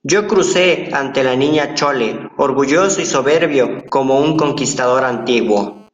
yo crucé ante la Niña Chole orgulloso y soberbio como un conquistador antiguo.